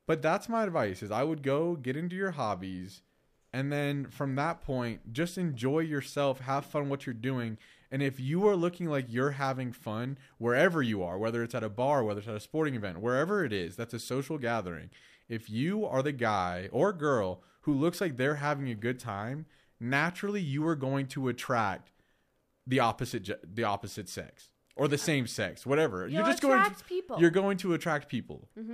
But that's my advice: is I would go get into your hobbies and then from that point, just enjoy yourself, have fun what you're doing. And if you are looking like you're having fun wherever you are, whether it's at a bar, whether it's at a sporting event, wherever it is, that's a social gathering. If you are the guy or girl who looks like they're having a good time, naturally you are going to attract the opposite the opposite sex or the same sex, whatever. You'll you're just going to, people. You're going to attract people. Mm-hmm.